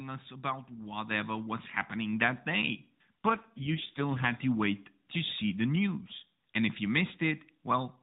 us about whatever was happening that day. But you still had to wait to see the news. And if you missed it, well,